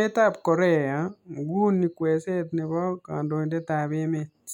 emet ap Korea Nguny kweeset nebo kandoindet ap emet.